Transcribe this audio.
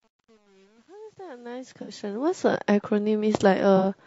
acronym how is that a nice question what's a acronym is like a